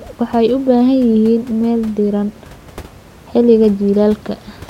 waxay u baahan yihiin meel diiran xilliga jiilaalka.